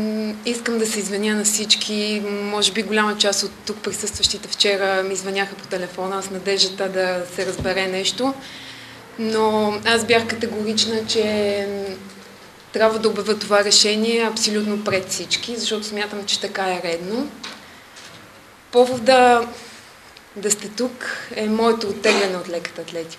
искам да се извиня на всички. Може би голяма част от тук присъстващите вчера ми звъняха по телефона с надеждата да се разбере нещо. Но аз бях категорична, че трябва да обявя това решение абсолютно пред всички, защото смятам, че така е редно. Повода да сте тук е моето оттегляне от леката атлетика.